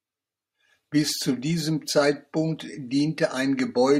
Bis zu diesem Zeitpunkt diente ein Gebäude